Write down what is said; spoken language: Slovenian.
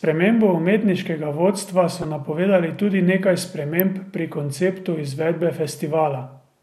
spremembo umetniškega vodstva so napovedali tudi nekaj sprememb pri konceptu izvedbe festivala.